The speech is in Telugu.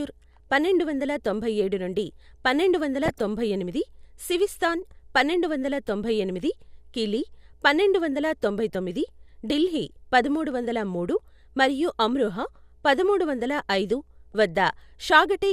పన్నెండు వందల తొంభై ఏడు నుండి పన్నెండు వందల తొంభై ఎనిమిది, సివిస్తాన్, పన్నెండు వందల తొంభై ఎనిమిది, కిలీ, పన్నెండు వందల తొంభై తొమ్మిది, ఢిల్లీ, పదమూడు వందల మూడు, మరియు అమ్రోహా, పదమూడు వందల ఐదు, వద్ద షాగటై